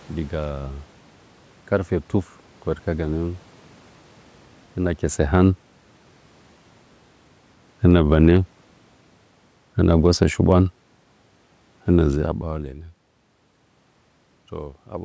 diga karfe tuf hurkyagan hɨnə ketsə han hɨna bənə hɨna nggosə shibwan hɨna dzu aɓwa lənən toh a